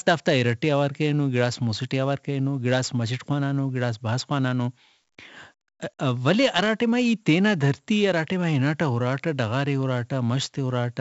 دافتا اِرٹ ئے اوار کرینو گڑاس مُسٹ ئے اوار کرینو گڑاس مچٹ خوانانو گڑاس بھاز خوانانو ولے ہرا ٹائما ای تینا دھرتی ئے ہرا ٹائما ہناٹہ ہُراٹہ ڈغارے ہُراٹہ مَش تے ہُراٹہ